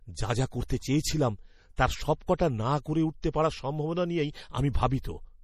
যা যা করতে চেয়েছিলাম তার সবকটা না করে উঠতে পারার সম্ভাবনা নিয়েই আমি ভাবিত।